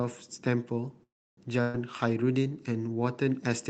Wealth Temple Jalan Khairuddin and Watten Estate